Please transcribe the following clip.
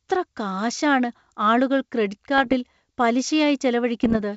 എത്ര കാശാണ് ആളുകൾ ക്രെഡിറ്റ് കാർഡിൽ പലിശയായി ചെലവഴിക്കുന്നത്?